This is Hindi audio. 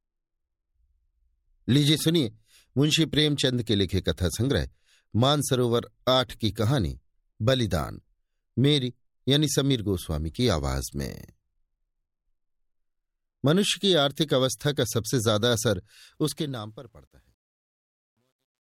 लीजिए सुनिए मुंशी प्रेमचंद के लिखे कथा संग्रह मानसरोवर आठ की कहानी बलिदान मेरी यानी समीर गोस्वामी की आवाज में मनुष्य की आर्थिक अवस्था का सबसे ज्यादा असर उसके नाम पर पड़ता है मौजे बेला